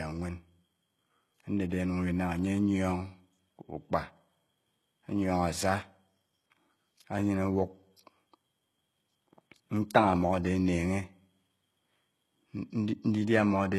nwón ándèdè ábi nàm ányè ányiòng ukpà ányiòng ásá ányènè ábuk ntàng ámò ádè ánèghè ndiadià ámò ádè